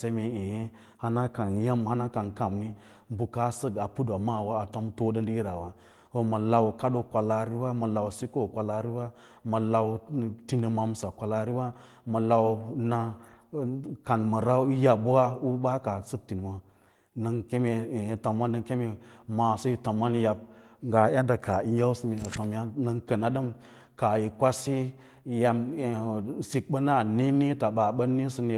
mee ee hana kan kamni bə kaa səkaa putwa maawâ a tom u too naira wa ma kadoo kwalaari wa ma dikoo kwalaariwa ma lau tinimsa kwalaariwa malau na kanməra yabꞌwa u ɓaa kaa sək tinimawa nən keme eẽ, nən keme maaso yi tomon yab ngaa yadda yo yausə nə tomya nən kəna ɗən kaah yi kwasi sik ɓəna niĩniĩta ɓaa ɓən niĩsən niĩ